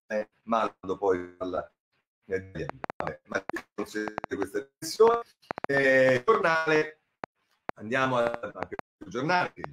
non poi parla Vabbè, ma questa riflessione. Eh, giornale, andiamo a, anche sul giornale, che il